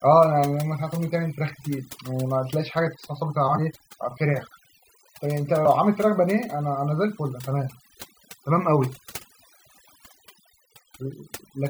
اه يعني لما ساعات امي تعمل فراخ كتير يعني ما تلاقيش حاجه تستعصب عليه فراخ طب يعني انت لو عامل فراخ بانيه انا انا زي الفل تمام تمام قوي لكن